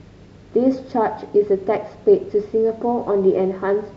this charge is a tax paid to Singapore on the enhanced